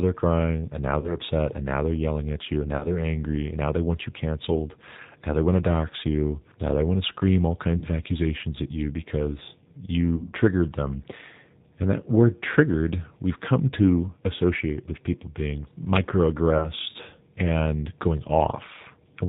they're crying, and now upset, and now they're yelling at you, and now angry, and now they want you canceled, now they want to dox you, now they want to scream all kinds accusations at you because you triggered them. And that word triggered, we've come to associate with people being microaggressed and going off. And